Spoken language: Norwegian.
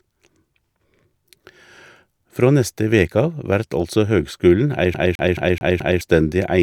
Frå neste veke av vert altså høgskulen ei sjølvstendig